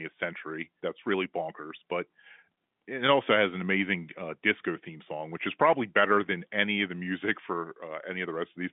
Century. That's really bonkers. But it also has an amazing uh, disco theme song, which is probably better than any of the music for uh, any of the rest of these